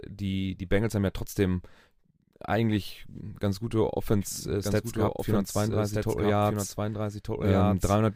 die, die Bengals haben ja trotzdem eigentlich ganz gute Offense-Stats gehabt. 432 Total Yards, ähm, 300